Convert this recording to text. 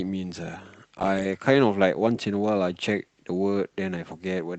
it means ah I kind of like once in awhile I check the word then I forget what